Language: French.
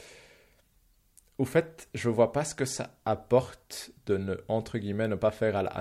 au fait, je vois pas ce que ça apporte de ne, entre guillemets, ne pas faire à